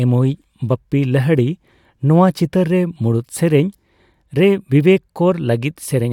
ᱮᱢᱚᱜ ᱤᱪ ᱵᱟᱯᱯᱤ ᱞᱟᱦᱤᱲᱤ ᱱᱚᱣᱟ ᱪᱤᱛᱟᱹᱨ ᱨᱮ ᱢᱩᱲᱩᱛ ᱥᱮᱨᱮᱧ ᱨᱮ ᱵᱤᱵᱮᱠ ᱠᱚᱨ ᱞᱟᱹᱜᱤᱫ ᱥᱮᱨᱮᱧ